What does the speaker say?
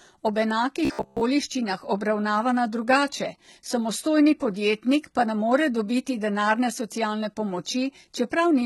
ob enakih okoliščinah obravnavana drugače, samostojni podjetnik pa ne more dobiti denarne socialne pomoči, čeprav